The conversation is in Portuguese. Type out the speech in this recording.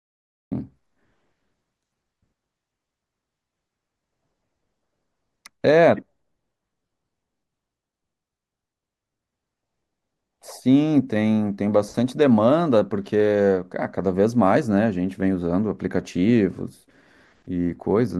assim. É, sim, tem, tem bastante demanda, porque ah, cada vez mais, né? A gente vem usando aplicativos. e coisas,